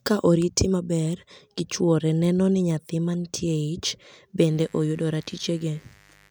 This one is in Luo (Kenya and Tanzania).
ka oriti maber gi chwore neno ni nyathi mantie eich bende oyudo ratichege.